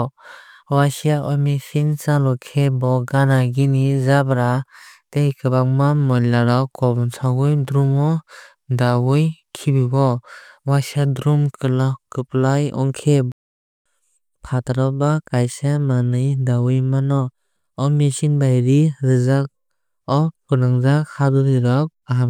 Waisa o machine chalog khe bo gana gini jabra tei kwbangma moila rok kusubui drum o da ui khibo. Waisa drum kwplung onkhe fataro ba kaaisa mawnui daui mano. O machine bai ree rwja o kwfajak hadului no kaham